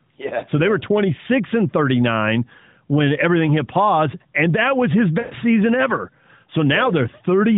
Yeah. So they were 26 and 39 when everything hit pause, and that was his best season ever. So now they're 35